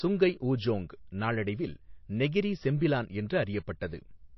Sungai Ujong நாளடைவில் Negeri Sembilan என்று அறியப்பட்டது.